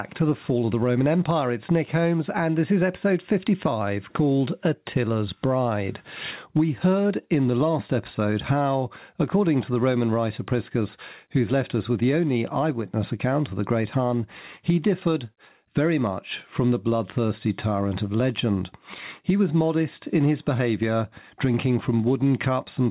to The Fall of the Roman Empire. It's Nick Holmes, and this is episode 55 called Attila's Bride. We heard in the last episode how, according to the Roman writer Priscus, who's left us with the only eyewitness account of the Great Hun, he differed very much from the bloodthirsty tyrant of legend. He was modest in his behaviour, drinking from wooden cups and